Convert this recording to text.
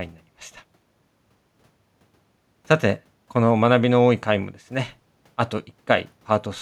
になりました。さて、この学びの多い回もですね、あと1回パート